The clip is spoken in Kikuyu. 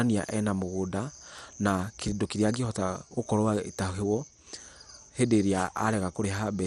kũonania ena mũgũnda, na kĩndũ kĩrĩa angĩhota gũkorwo agĩtahwo hĩndĩ ĩrĩa arega kũrĩha mbeca